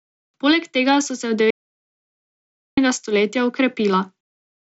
Poleg tega so se v prejšnjega stoletja okrepila.